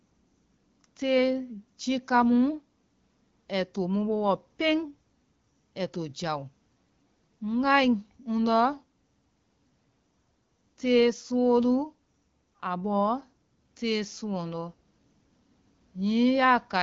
te gika mu ai to mu boɔ pɛŋ ai to jao. Nae ndɔ te soolu. Aa bɔ, te sooŋlɔŋdɔ. Hiŋi ya kai